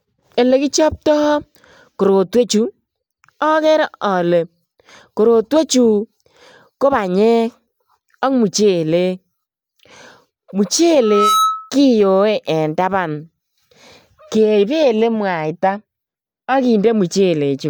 Elekichopto korotwechu agere ale korotwechu ko banyek ak muchelek. Muchelek kiyoe en taban kegele mwaita ak kinde muchelechugan